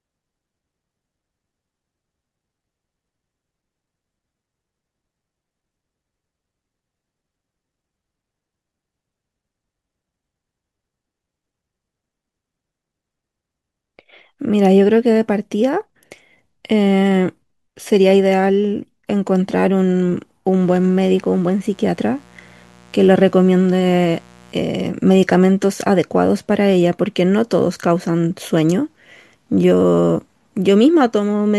Mira, yo creo que de partida eh, sería ideal encontrar un, un buen médico, un buen psiquiatra que le recomiende eh, medicamentos adecuados para ella, porque no todos causan sueño. Yo, yo misma tomo